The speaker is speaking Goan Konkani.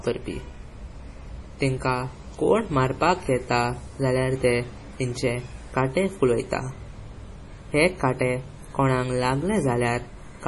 वापरपी। तिंका कोण मारपाक येता जाल्यार तेह तिंचे कट्टे फुलोइता। हे कट्टे कोणांग लागले जाल्यार